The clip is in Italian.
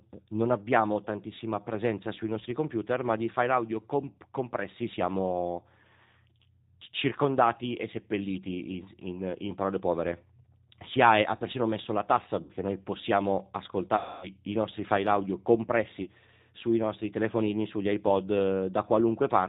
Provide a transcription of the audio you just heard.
non abbiamo tantissima presenza sui nostri computer, ma di file audio comp- compressi siamo circondati e seppelliti in, in, in parole povere. SIAE ha persino messo la tassa perché noi possiamo ascoltarci i nostri file audio compressi sui nostri telefonini, sugli iPod eh, da qualunque